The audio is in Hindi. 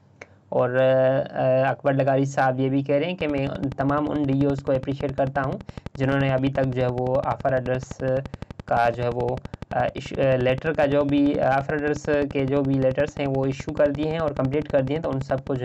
और अकबर लगारी साहब ये भी कह रहे हैं कि मैं तमाम उन डी e को अप्रिशिएट करता हूँ जिन्होंने अभी तक जो है वो आफ़र एड्रेस का जो है वो लेटर uh, uh, का जो भी ऑफरडर्स uh, के जो भी लेटर्स हैं वो इशू कर दिए हैं और कंप्लीट कर दिए हैं तो उन सबको जो